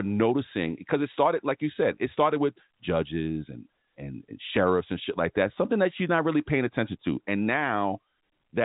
noticing because it started, like you said, it started with judges and, and and sheriffs and shit like that. Something that you're not really paying attention to. And now that